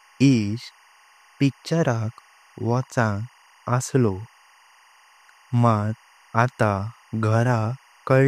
इष्ट पिक्चराक वочांग आसलो। मात आता घर